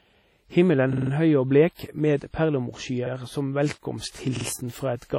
Himmelen høy og blek, med perlemorsskyer som velkomsthilsen fra et